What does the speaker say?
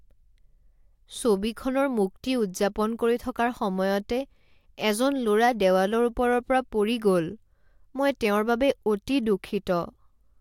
ছবিখনৰ মুক্তি উদযাপন কৰি থকাৰ সময়তে এজন ল'ৰা দেৱালৰ ওপৰৰ পৰা পৰি গ'ল। মই তেওঁৰ বাবে অতি দুঃখিত।